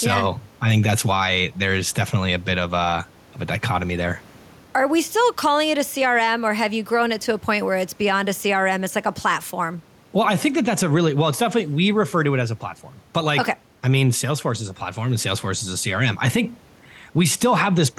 yeah. I think that's why there's definitely a bit of a of a dichotomy there. Are we still calling it a CRM or have you grown it to a point where it's beyond a CRM? It's like a platform. Well, I think that that's a really, well, it's definitely, we refer to it as a platform, but like, okay. I mean, Salesforce is a platform and Salesforce is a CRM. I think we still have this